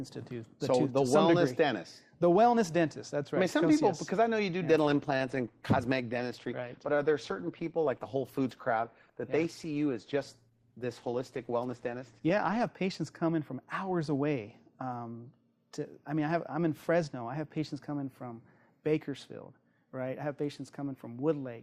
the tooth. The so tooth the wellness dentist. The wellness dentist. That's right. I mean, some people, because I know you do yeah. dental implants and cosmetic dentistry, right. but are there certain people, like the Whole Foods crowd, that yeah. they see you as just this holistic wellness dentist? Yeah, I have patients coming from hours away. Um, to, I mean, I have I'm in Fresno. I have patients coming from Bakersfield, right? I have patients coming from Woodlake